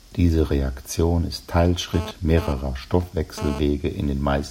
Diese Reaktion ist Teilschritt mehrerer Stoffwechselwege in den meisten